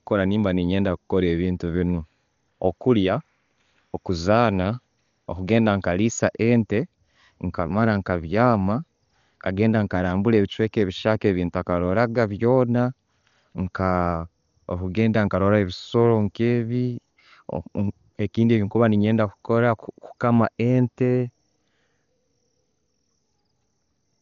nemba nenyenda kukora ebintu binu, okulya, kuzaana, kugenda nkaliisa ente, nkamara nkabyama, nkagenda nkarambura ebichweka ebiyaka byentakaroraga byona, nka okugenda nkarora ebisoro nkebyo. Ekindi wenkuba nenyenda kukora kukaama ente.